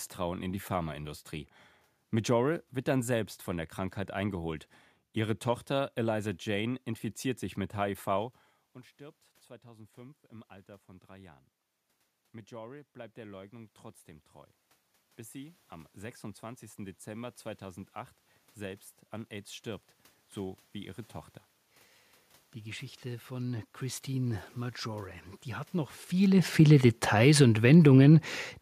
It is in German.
Misstrauen in die Pharmaindustrie. Majore wird dann selbst von der Krankheit eingeholt. Ihre Tochter Eliza Jane infiziert sich mit HIV und stirbt 2005 im Alter von drei Jahren. Majori bleibt der Leugnung trotzdem treu, bis sie am 26. Dezember 2008 selbst an AIDS stirbt, so wie ihre Tochter. Die Geschichte von Christine Majore, Die hat noch viele, viele Details und Wendungen.